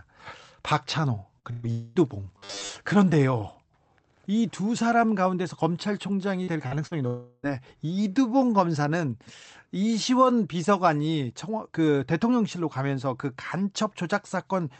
박찬호 그리고 이두봉. 그런데요. 이 두 사람 가운데서 검찰총장이 될 가능성이 높은데 이두봉 검사는 이시원 비서관이 청와 그 대통령실로 가면서 그 간첩 조작 사건